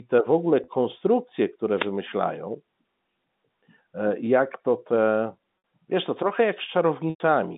te w ogóle konstrukcje, które wymyślają, E, jak to te. Wiesz, to trochę jak z czarownicami